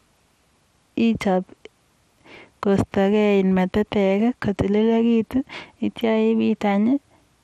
ichop koistogei metetek, kotililekitu, neityo ibit anyun